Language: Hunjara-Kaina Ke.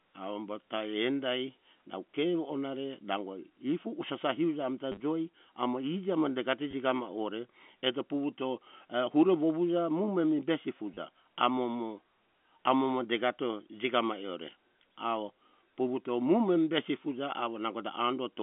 au umbato endai nau ke onare nango ifu usasa hiuja amta joi amo isi ama degato jigama ore eto puvuto err ure wuwuja mue mi besi fuja amomo amo degato jigamo eora awo puvuto muem besi fuja awo nangota ando